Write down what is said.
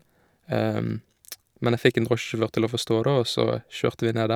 Men jeg fikk en drosjesjåfør til å forstå, da, og så kjørte vi ned der.